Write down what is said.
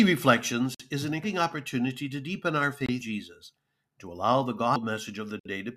Reflections is an exciting opportunity to deepen our faith Jesus, to allow the gospel message of the day to